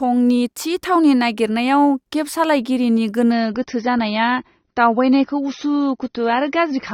थंनि थि थावनि नागिरनायाव केब सालायगिरिनि गोनो गोथो जानाया दावबायनायखौ उसुखुथु आरो गाज्रि